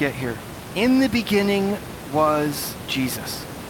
get here. In the beginning was Jesus.